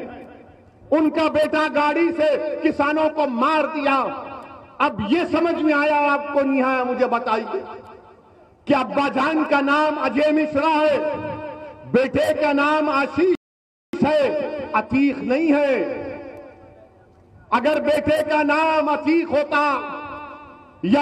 उनका बेटा गाड़ी से किसानों को मार दिया अब ये समझ में आया आपको निहाय मुझे बताइए कि अब्बा जान का नाम अजय मिश्रा है बेटे का नाम आशीष है अतीक नहीं है अगर बेटे का नाम अतीक होता या